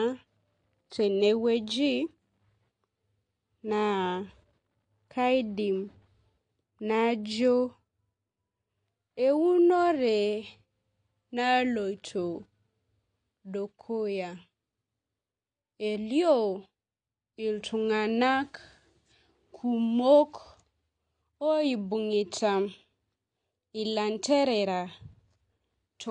teneweji naa kaidim najo eunore naloito dukuya. Elio iltung'anak kumok oinung'ita ilantrera